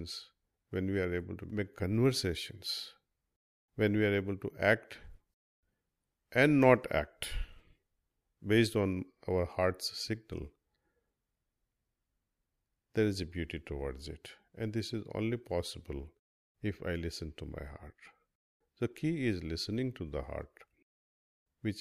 when we are able to make conversations, when we are able to act and not act based on our heart's signal, there is a beauty towards it. And this is only possible if I listen to my heart. The key is listening to the heart, which